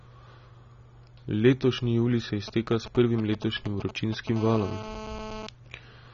Letošnji julij se izteka s prvim letošnjim vročinskim valom.